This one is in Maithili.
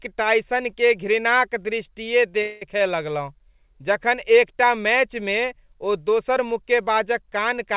टायसन के घृणा क दृष्टिये देखय लगलहुँ जखन एक टा मैच में ओ दोसर मुक्केबाजक कान